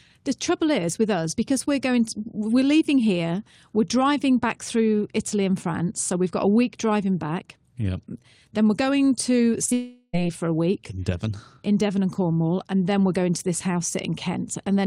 the trouble is with us because we're going to, we're leaving here we're driving back through italy and france so we've got a week driving back yeah then we're going to see family for a week in devon in devon and cornwall and then we're going to this house sit in kent and then